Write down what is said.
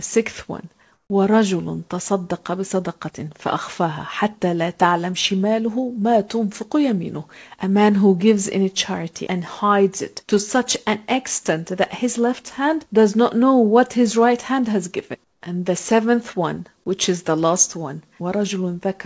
sixth one, ورجل تصدق بصدقة فأخفاها حتى لا تعلم شماله ما تنفق يمينه. A man who gives in a charity and hides it to such an extent that his left hand does not know what his right hand has given. And the seventh one, which is the last one, ورجل ذكر